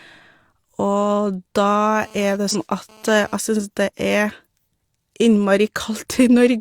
Og da er det at jeg syns det er innmari kaldt i Norge.